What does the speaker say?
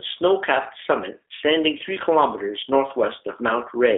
snow-capped summit standing three kilometers northwest of Mount Ray.